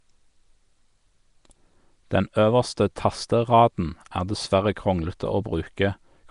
Den øverste tasteraden er dessverre kronglete å bruke